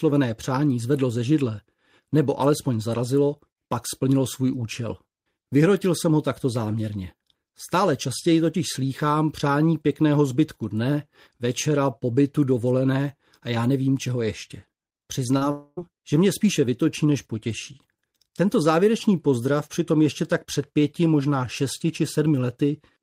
vyslovené přání zvedlo ze židle, nebo alespoň zarazilo, pak splnilo svůj účel. Vyhrotil jsem ho takto záměrně. Stále častěji totiž slýchám přání pěkného zbytku dne, večera, pobytu, dovolené a já nevím čeho ještě. Přiznávám, že mě spíše vytočí, než potěší. Tento závěrečný pozdrav přitom ještě tak před pěti, možná šesti či sedmi lety